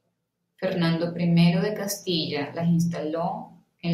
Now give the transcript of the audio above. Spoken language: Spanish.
Fernando I de Castilla las instaló en